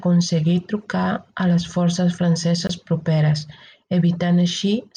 aconseguí trucar a les forces franceses properes, evitant així